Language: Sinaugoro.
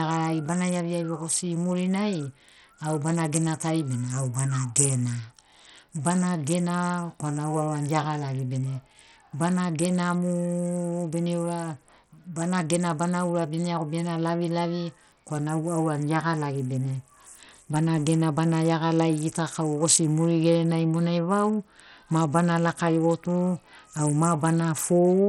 iagaragi bana iaviiavi gosi murinai au bana gena tari bena au bana gena bana gena korana au aurani iagalagani bene bana gena mu bene ura bana gena bana uravini iaogo benea lavilavi korana au aurani iagalagi bene bana gena bana iagalani gitakaugosi muri gerenai monai vau ma bana laka rigo tu au ma bana fou